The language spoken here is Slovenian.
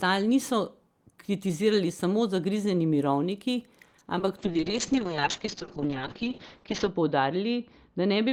letal niso kritizirali samo zagrizeni mirovniki, ampak tudi resni vojaški strokovnjaki, ki so poudarili, da ne bi